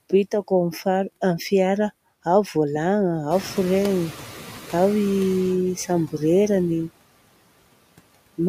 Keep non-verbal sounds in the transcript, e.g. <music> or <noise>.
be hitako ao amin'ny fiara, ao volagna, ao freingna, ao <hesitation> chambre air-ny,